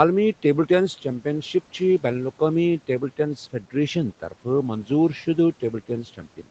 عالمی table tennis چمپِین شِپہٕ چھِ بینٗلاقوٲمی ٹیبل ٹینِس فیڈریشن طرفہٕ منظٗور شٗدٕ ٹیبل ٹینِس چمپِین